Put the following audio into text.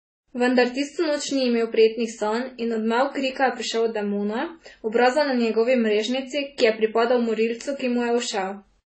Vendar tisto noč ni imel prijetnih sanj in odmev krika je prišel od demona, obraza na njegovi mrežnici, ki je pripadal morilcu, ki mu je ušel.